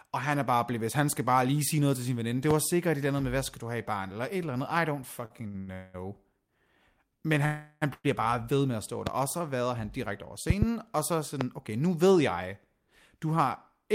og han er bare blevet, hvis han skal bare lige sige noget til sin veninde, det var sikkert et eller andet med, hvad skal du have i barn, eller et eller andet, I don't fucking know. Men han bliver bare ved med at stå der, og så vader han direkte over scenen, og så sådan, okay, nu ved jeg, du har